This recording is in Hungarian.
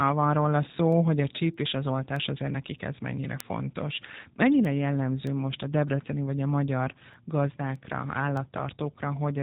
van róla szó, hogy a csíp és az oltás azért nekik ez mennyire fontos. Mennyire jellemző most a debreceni vagy a magyar gazdákra, állattartókra, hogy